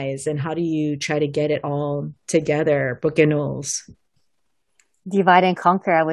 and how do you try to get it all together, Brooke and Noli? Divide and conquer, I would